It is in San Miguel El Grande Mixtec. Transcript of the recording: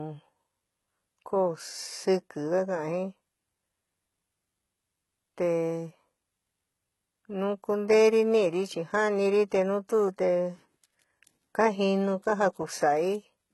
koó sɨkɨ ka ka'an jin, te nu kuntéri nííri chi ja'aniri, te nu tu te ka jinu ka jakusa'ai,